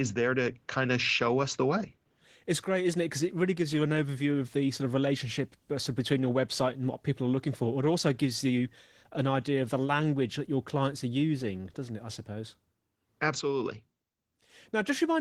is there to kind of show us the way it's great, isn't it? Because it really gives you an overview of the sort of relationship uh, between your website and what people are looking for. It also gives you an idea of the language that your clients are using, doesn't it? I suppose. Absolutely. Now, just remind